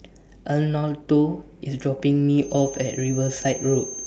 Arnoldo IS dropping Me off At Riverside Road